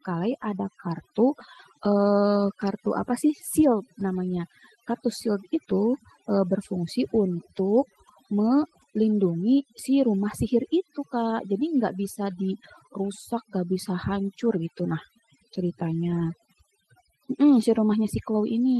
terbengkalai ada kartu eh kartu apa sih? Shield namanya. Kartu shield itu eh, berfungsi untuk melindungi si rumah sihir itu, Kak. Jadi nggak bisa di rusak, gak bisa hancur gitu. Nah, ceritanya Mm-mm, si rumahnya si Chloe ini